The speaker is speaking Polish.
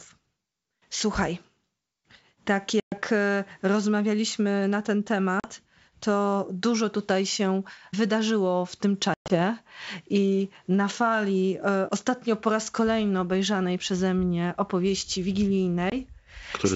Słuchaj, tak jak e, rozmawialiśmy na ten temat, to dużo tutaj się wydarzyło w tym czasie i na fali e, ostatnio po raz kolejny obejrzanej przeze mnie opowieści wigilijnej. Który